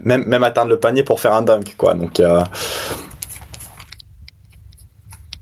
même, même atteindre le panier pour faire un dunk, quoi. Donc, euh,